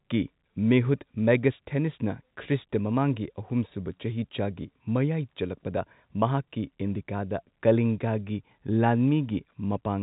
ꯃꯤꯍꯨꯠ ꯃꯦꯒꯥꯁꯊꯦꯅꯤꯁꯅ ꯈ꯭ꯔꯤꯁꯇ ꯃꯃꯥꯡꯒꯤ ꯑꯍꯨꯝ ꯁꯨꯕ ꯆꯍꯤꯆꯥꯒꯤ ꯃꯌꯥꯏ ꯆꯜꯂꯛꯄꯗ ꯃꯍꯥꯛꯀꯤ ꯏꯟꯗꯤꯀꯥꯗ ꯀꯂꯤꯡꯒꯒꯤ ꯂꯥꯟꯃꯤꯒꯤ ꯃꯄꯥꯡꯒꯜꯗ